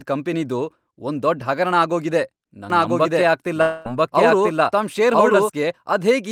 ಕಂಪನಿದು ಒಂದ್ ದೊಡ್ಡ್ ಹಗರಣ ಆಗೋಗಿದೆ. ನಂಗ್ ನಂಬಕ್ಕೇ ಆಗ್ತಿಲ್ಲ.. ಅವ್ರು ತಮ್ ಷೇರ್ಹೋಲ್ಡರ್ಸ್ಗೆ ಅದ್ಹೇಗ್